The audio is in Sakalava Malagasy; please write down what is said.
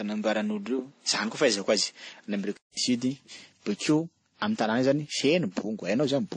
nambaran'olona reo, zany koa fahaizako azy an'Amerika du sud. Bakeo am'tanàna io zany feno bongo hainao zany